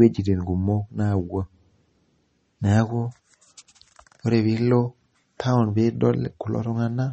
ewuejitin kumok naapwo. Neeku ore piilo taon piidol kulo tung'anak